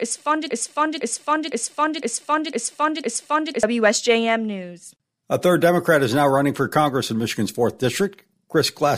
WSJM News. A third Democrat is now running for Congress in Michigan's 4th District. Chris Glasser